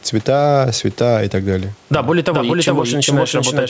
цвета, цвета и так далее. Да, более того, чем больше начинаешь работать с